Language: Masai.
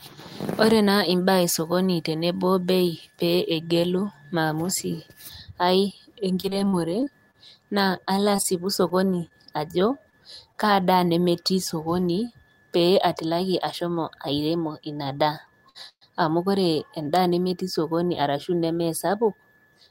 Ore naa imbaa e sokoni tenebo imbaa e beii, tenegelu maamuzi ai enkiremore naa alo aasipu sokoni ajo Kaa daa nemetii sokoni pee atilaki ashomo airemo Ina daa, amu ore endaa nemetii sokoni arashu neme sapuk